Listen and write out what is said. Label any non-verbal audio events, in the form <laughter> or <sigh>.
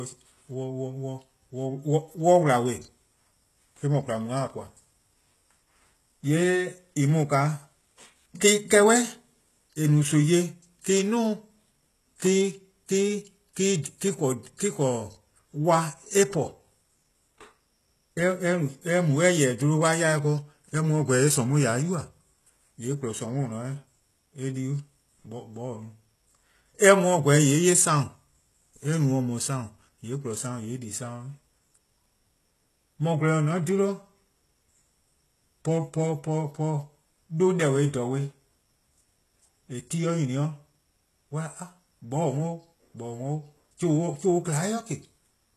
eh-: no :kwlaa'un-a :koan'. :yee' en mor :daa, me-: 'kehbeh' :eh no-a nimi me-: eh :duo' 'o <hesitation> :en :korn 'wa eh po. <hesitation> :mor eh mu eh :yeh-dih 'bluhba-an yor-eh ken, :mor eh mu 'o pobo :yee' :samu' :ya 'o 'yuba: :yee' eh kpon :samu' :dao' 'weh eh di-uh, 'moeh-a no-eh, :mor eh mu 'o pobo :yee' eh 'ye sorn, eh mu 'o :yee' :mor sorn, :yee' eh kpon sorn eh di sorn 'weh. :mor gwlor-nyor :mor :on :dhe-dih, <hesitation> 'dhu deh-beh :dha-beh :mor ti nyni 'o, :mor on 'da 'moeh-eh 'worn, :moeh-eh 'worn 'o,